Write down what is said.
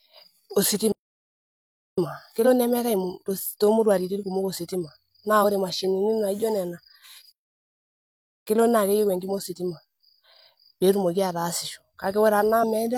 ositima amu kelo neyieu nena mashinini ositima pee etumoki aataasisho, kake ore peeku meetae